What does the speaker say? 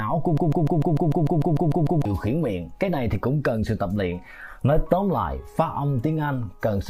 não của điều khiển miệng cái này thì cũng cần sự tập luyện nói tóm lại phát âm tiếng anh cần sự